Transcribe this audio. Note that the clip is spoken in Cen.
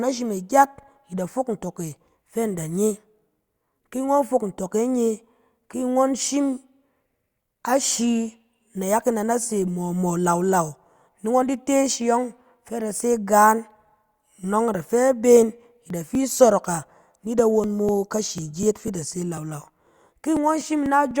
ashi me gyet, i da fok ntɔk e fɛ in da nye. Ki ngon fok ntɔk e nye, ki ngɔn shim ashi nayak e na na se mɔmɔ kɛ lawlaw, ni ngɔn di te shi yɔng fɛ a se gaan, nɔng a da fɛ beng, i da fi sɔrɔk a, ni da won mo kashi gyet fɛ da se lawlaw. Ki ngɔn shim ina